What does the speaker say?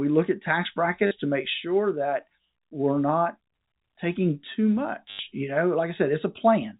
we look at tax brackets to make sure that we're not taking too much you know like i said it's a plan